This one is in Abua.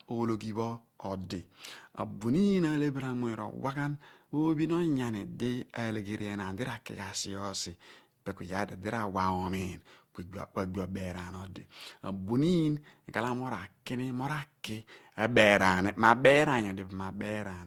ologhi pho odi abuniin alephiri an muny rowa ghan ophin onyani di alegheri enaan di ra ki ghan church epe ku iyaar di odi ra wa omiin ku agbi obeeraan odi abunun ghalamo rakini mo ra/ki eberaan ni, mabeeraan po mabeeraan